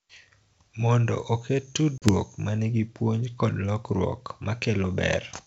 Mondo oket tudruok ma nigi puonj kod lokruok ma kelo ber.